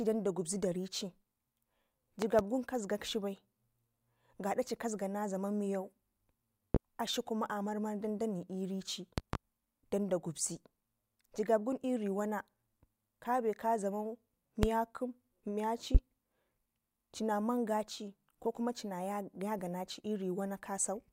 danda gubzi darici jigan wun kazgaga shi wunbai gaadaci kazagana miyau akshi kuma a marmaru dan dani irici danda gubzi jigabwun iri wana abeka dlamau miyaci cina mangaci kokucina ya ganaci iri wana kasau